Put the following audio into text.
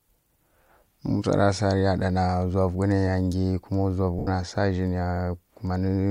Má swara sa rǝ ya ɗana ndzwa vughǝ nai ya nggyi kuma ghǝzǝ ra sa zhi nǝya